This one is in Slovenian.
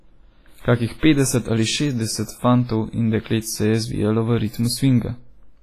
Kakih petdeset ali šestdeset fantov in deklet se je zvijalo v ritmu svinga.